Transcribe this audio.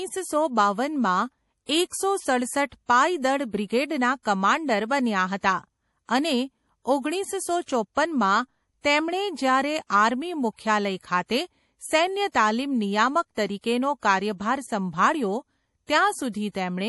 ઓગણીસસો બાવનમાં એકસો સડસઠ પાયદળ બ્રિગેડના કમાન્ડર બન્યા હતા અને ઓગણીસસો ચોપ્પનમાં તેમણે જ્યારે આર્મી મુખ્યાલય ખાતે સૈન્ય તાલીમ નિયામક તરીકેનો કાર્યભાર સંભાળ્યો ત્યાં સુધી તેમણે